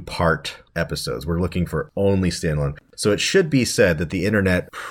part episodes. We're looking for only standalone. So it should be said that the internet